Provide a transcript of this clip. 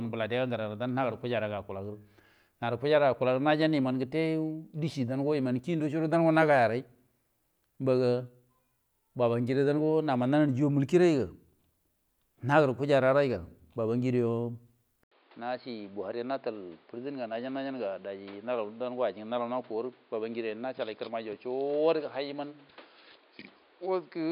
bila dan ngadan her kujara ngadan na har kujaragan acula ge nan kyara yumon kette di chi ri yuman kie ndotto gudo hierei babangida wo nan juyin mulki nge her kujeren mba naci buhariwo yen netu furjin ngo yajen yajen nga dai ajire nalau nakoire calai kirmai wo cot ro hai yiman arakkuwo